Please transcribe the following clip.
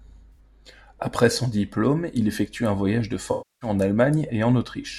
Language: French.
Après son diplôme, il effectue un voyage de formation en Allemagne et en Autriche.